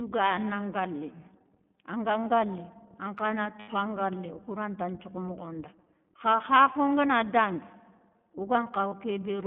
gaya a nan galé gna, anga ngalé ankha na tokha ngalé wokou ranta nthiokho mokho nda. Kha khakho ngana dangui, wo gan khawa ké bé